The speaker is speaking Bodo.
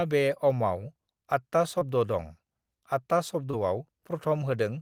बे अमआव uhh आटथा शब्द दं, आटथा शब्दआव प्रथम होदों